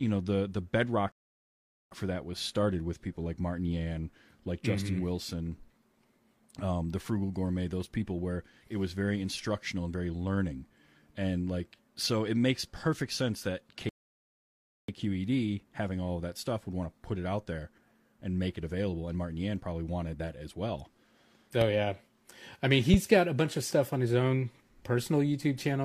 you know the the bedrock for that was started with people like Martin Yan, like Justin mm-hmm. Wilson, um, the Frugal Gourmet, those people where it was very instructional and very learning, and like so it makes perfect sense that KQED, having all of that stuff, would want to put it out there and make it available. And Martin Yan probably wanted that as well. Oh yeah, I mean he's got a bunch of stuff on his own personal YouTube channel